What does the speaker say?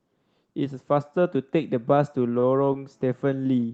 it's faster to take the bus to Lorong Stephen Lee